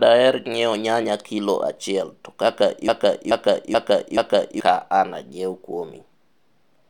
daher nyiewo nyanya kilo achiel to kaka ka an anyiew kuomi